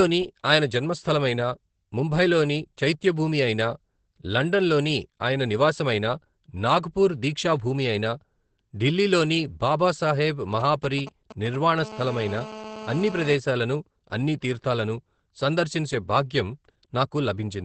ఆయన జన్మస్థలమైనా, ముంబైలోని చైత్యభూమి అయినా, లండన్ లోని ఆయన నివాసమైనా, నాగ్ పూర్ దీక్షా భూమి అయినా, ఢిల్లీలోని బాబాసాహెబ్ మహాపరి నిర్వాణస్థలమైనా అన్ని ప్రదేశాలను, అన్ని తీర్థాలను సందర్శించే భాగ్యం నాకు లభించింది.